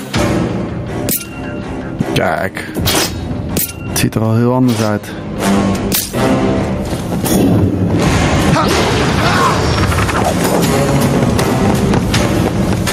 er al heel anders uit.